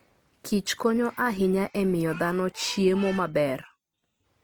Kich konyo ahinya e miyo dhano chiemo maber.